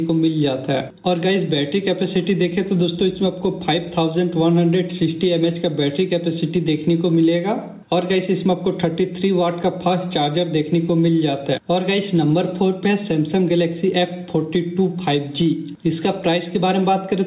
को मिल जाता है और गैस बैटरी कैपेसिटी देखे तो दोस्तों इसमें आपको 5160 थाउजेंड का बैटरी कैपेसिटी देखने को मिलेगा और गाइस इसमें आपको 33 वाट का फास्ट चार्जर देखने को मिल जाता है और गाइस नंबर फोर पे है Samsung Galaxy F forty two इसका प्राइस के बारे में बात करें